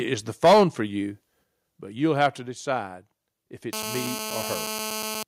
is the phone for you, but you'll have to decide if it's me or her.